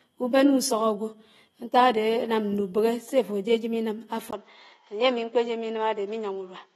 úbéné ùsók ágwó, ñtàk ádé ánám ñnúbéhé séfó ájéjém inám áfón, ányémi mkpéjémi inám ádé ámi yám úrúá,